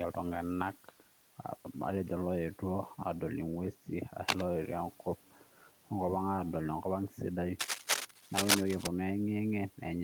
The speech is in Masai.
iltungana matejo loetuo adol inguezi ashu loetuo enkop ang adol enkop ang sidai, neeku ene wueii epuonu aegiyegie nenya